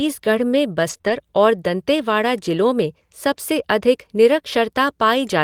छत्तीसगढ़ में बस्तर और दंतेवाड़ा जिलों में सबसे अधिक निरक्षरता पाई